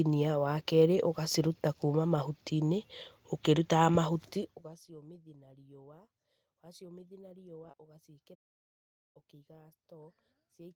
wa kerĩ ũgaciruta kuuma mahuti-inĩ ũkĩrutaga mahuti, ũgaciũmithi na riũa, waciũmithi na riũa ũgaciĩkĩra ũkĩigaga store